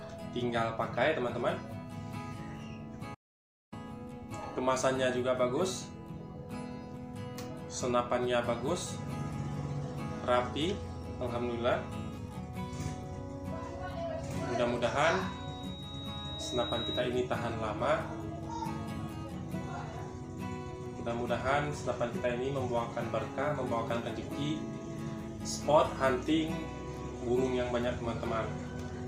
tinggal pakai teman-teman kemasannya juga bagus senapannya bagus rapi alhamdulillah mudah-mudahan senapan kita ini tahan lama mudah-mudahan senapan kita ini membawakan berkah membawakan rezeki spot hunting burung yang banyak teman-teman